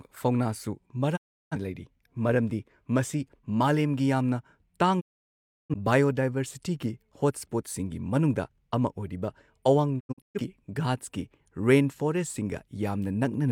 ꯐꯥꯎꯅꯥꯁꯨ ꯃꯔꯥꯡ ꯂꯩꯔꯤ ꯃꯔꯝꯗꯤ ꯃꯁꯤ ꯃꯥꯂꯦꯝꯒꯤ ꯌꯥꯝꯅ ꯇꯥꯡꯅ ꯕꯥꯏꯑꯣꯗꯥꯏꯚꯔꯁꯤꯇꯤꯒꯤ ꯍꯣꯠꯁ꯭ꯄꯣꯠꯁꯤꯡꯒꯤ ꯃꯅꯨꯡꯗ ꯑꯃ ꯑꯣꯏꯔꯤꯕ ꯑꯋꯥꯡ ꯅꯣꯡꯆꯨꯞꯀꯤ ꯘꯥꯠꯁꯀꯤ ꯔꯦꯟꯐꯣꯔꯦꯁꯠꯁꯤꯡꯒ ꯌꯥꯝꯅ ꯅꯛꯅꯅ